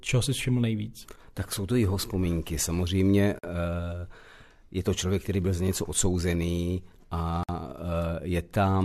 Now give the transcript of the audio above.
čeho jsi všiml nejvíc? Tak jsou to jeho vzpomínky. Samozřejmě eh, je to člověk, který byl za něco odsouzený a eh, je tam